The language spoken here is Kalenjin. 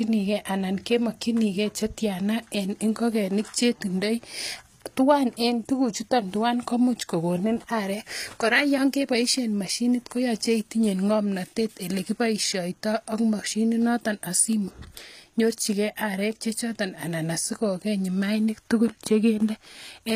imakchinigei anan kemakchinigei che tian a eng' ngokenik che i tindai. Tuguchutok tuwai komuch kokonin areek. Kora yan kepaishe mashinit konyalu itinye ng'amnatet ole kipaishaitai ak mashininotok asi inyorchi gei areek che chotok anan ko si kokeny mainik tugul che kende.